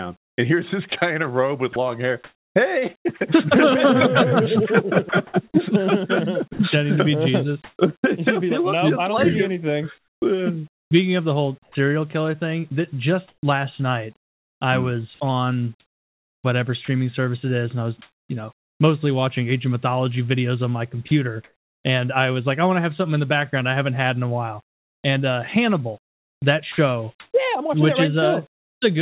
and here's this guy in a robe with long hair. Hey, pretending to be Jesus. be like, no, I don't see anything. Speaking of the whole serial killer thing, that just last night I hmm. was on whatever streaming service it is. And I was, you know, mostly watching Age of Mythology videos on my computer. And I was like, I want to have something in the background I haven't had in a while. And uh, Hannibal, that show, yeah, which right is a, it's a